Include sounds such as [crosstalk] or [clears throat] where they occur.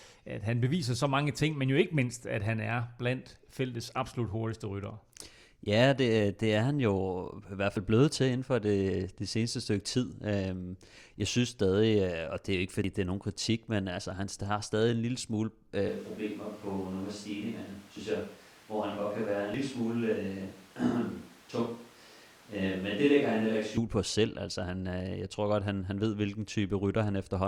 at han beviser så mange ting, men jo ikke mindst, at han er blandt feltets absolut hurtigste ryttere. Ja, det, det er han jo i hvert fald blevet til inden for det, det seneste stykke tid. Øhm, jeg synes stadig, øh, og det er jo ikke fordi det er nogen kritik, men altså, han har stadig en lille smule øh, problemer på nogle af stigningerne, synes jeg hvor han godt kan være en lille smule øh, [clears throat] tung. Øh, men det lægger han heller ikke sjul på selv. Altså han, øh, jeg tror godt, han, han ved, hvilken type rytter han efterhånden